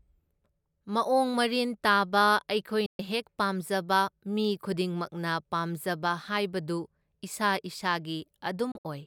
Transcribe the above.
ꯃꯑꯣꯡ ꯃꯔꯤꯟ ꯇꯥꯕ ꯑꯩꯈꯣꯏꯅ ꯍꯦꯛ ꯄꯥꯝꯖꯕ ꯃꯤ ꯈꯨꯗꯤꯡꯃꯛꯅ ꯄꯥꯝꯖꯕ ꯍꯥꯏꯕꯗꯨ ꯏꯁꯥ ꯏꯁꯥꯒꯤ ꯑꯗꯨꯝ ꯑꯣꯏ꯫